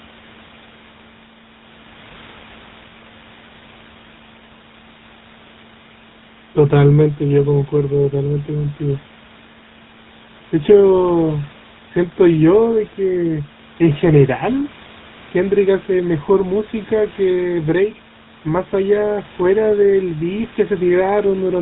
Totalmente, yo concuerdo totalmente contigo. De hecho, siento yo de que en general Kendrick hace mejor música que Drake, más allá fuera del beef que se tiraron durante